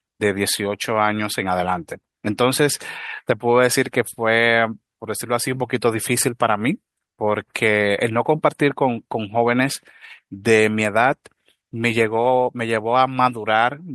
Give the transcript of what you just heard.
de 18 años en adelante. Entonces, te puedo decir que fue, por decirlo así, un poquito difícil para mí, porque el no compartir con, con jóvenes de mi edad me llegó, me llevó a madurar